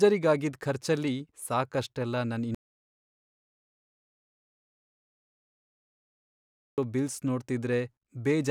ಸರ್ಜರಿಗ್ ಆಗಿದ್ ಖರ್ಚಲ್ಲಿ ಸಾಕಷ್ಟೆಲ್ಲ ನನ್ ಇರೋ ಬಿಲ್ಸ್ ನೋಡ್ತಿದ್ರೆ